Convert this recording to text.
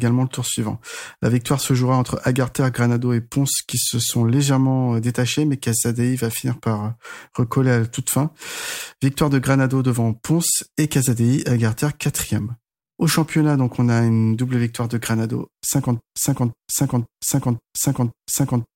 également le tour suivant. La victoire se jouera entre Agarter, Granado et Ponce qui se sont légèrement euh, détachés, mais Casadei va finir par euh, recoller à toute fin. Victoire de Granado devant Ponce et Casadei, Agarter quatrième. Au championnat, donc, on a une double victoire de Granado, 50